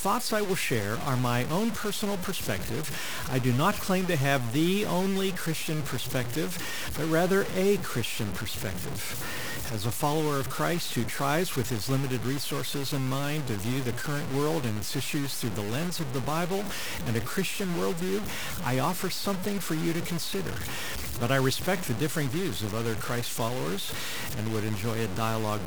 thoughts I will share are my own personal perspective. I do not claim to have the only Christian perspective, but rather a Christian perspective. As a follower of Christ who tries, with his limited resources and mind, to view the current world and its issues through the lens of the Bible and a Christian worldview, I offer something for you to consider. But I respect the differing views of other Christ followers and would enjoy a dialogue